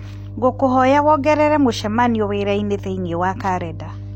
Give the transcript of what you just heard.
ngũkwĩhoya wongerere mũcemanio wĩra-inĩ thĩinĩ wa karenda